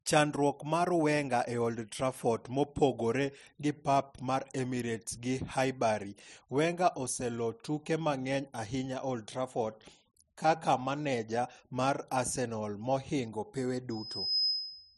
Chandruok mar Wenge e Old Trafford mopogore gi pap mar Emirates gi Highbury, Wenger oseloo tuke mang'eny ahinya Old Trafford kaka menejamar Arsenal mohingo pewe duto.